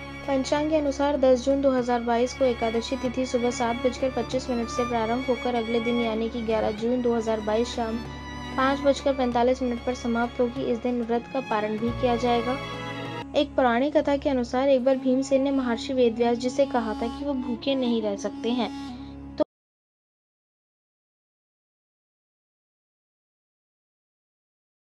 पंचांग के अनुसार 10 जून 2022 को एकादशी तिथि सुबह सात बजकर पच्चीस मिनट से प्रारंभ होकर अगले दिन यानी कि 11 जून 2022 शाम पाँच बजकर पैंतालीस मिनट पर समाप्त होगी इस दिन व्रत का पारण भी किया जाएगा एक पुरानी कथा के अनुसार एक बार भीमसेन ने महर्षि वेदव्यास जी से कहा था कि वो भूखे नहीं रह सकते हैं तो